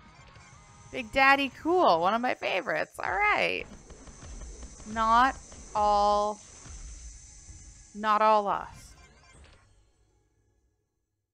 Big Daddy Cool, one of my favorites. All right. Not all, not all us.